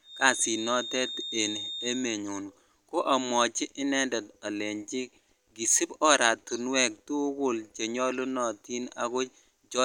kasit notet en emenyun ko amwachi inendet alenchi ng'isib oratinwek tukul chenyolunotin ak ko